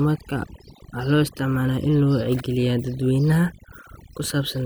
macluumaadka waxaa loo isticmaalaa in lagu wacyigeliyo dadweynaha ku saabsan